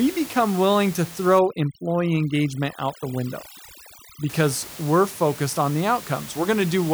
become willing to throw employee engagement out the window because we're focused on the outcomes. We're going to do